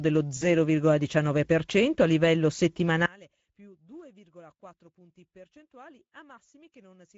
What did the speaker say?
dello 0,19% a livello settimanale più 2,4 punti percentuali a massimi che non si